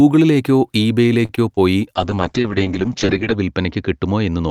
ഗൂഗിളിലേക്കോ ഈ ബെയിലേക്കോ പോയി അത് മറ്റെവിടെയെങ്കിലും ചെറുകിട വില്പ്പനയ്ക്ക് കിട്ടുമോ എന്നു